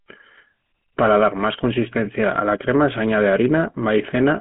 Para dar más consistencia a la crema se añade harina, maicena